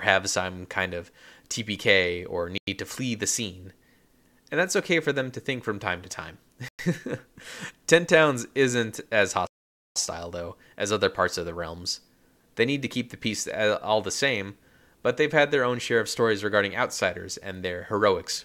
have some kind of TPK or need to flee the scene. And that's okay for them to think from time to time. Ten Towns isn't as hostile, though, as other parts of the realms. They need to keep the peace all the same, but they've had their own share of stories regarding outsiders and their heroics